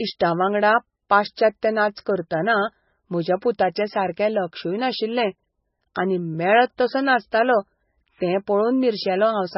इश्टांवांगडा पाश्चात्य नाच करतना म्हज्या पुताचें सारकें लक्षूय नाशिल्लें आनी मेळत तसो नाचतालो तें पळोवन निर्शेलों हांव